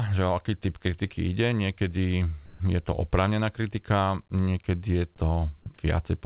že o aký typ kritiky ide. Niekedy je to opranená kritika, niekedy je to viacej